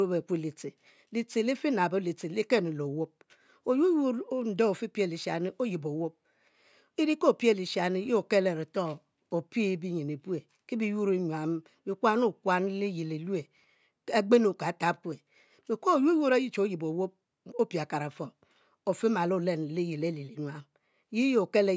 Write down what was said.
bekue liteh, litah lifinabo, liteh likenu lw owob, o yur yur nde otipia lishani, oyibo owop iri ke opie lishani yi okelo are opie binyin e bue, kibi your nyuam ke bikuano kuan le liyel e'lue, ki agbenu katab kue because oyur yur che oyibo owob opi akarafuan ofi malo olenu liye ali li nyuam yi okelo